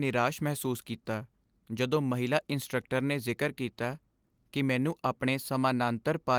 ਨਿਰਾਸ਼ ਮਹਿਸੂਸ ਕੀਤਾ ਜਦੋਂ ਮਹਿਲਾ ਇੰਸਟ੍ਰਕਟਰ ਨੇ ਜ਼ਿਕਰ ਕੀਤਾ ਕਿ ਮੈਨੂੰ ਆਪਣੇ ਸਮਾਨਾਂਤਰ